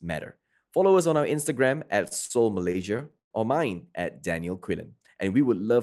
matter. Follow us on our Instagram at Soul Malaysia or mine at Daniel Quillen, and we would love